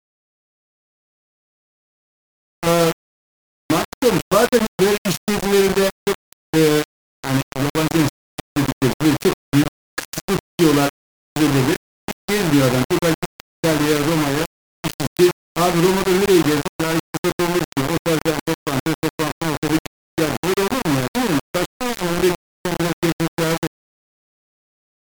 Aa, mantıklı olmuş. Bazen böyle iş gezilerinde çok e, yani yabancının strict dedikleri böyle çok kısıtlı tutuyorlar süreleri. Hiç gezmiyor adam. Buradan gitmiş İtalya'ya, Roma'ya iş için. Abi Roma'da nereye gezdin? Ya hiç fırsat olmadı ki diyor. Otelden toplantıya, toplantıdan otele gittik geldik. Öyle olur mu ya değil mi? Saçma yani. Oraya gitmişsen biraz gezmek lazım.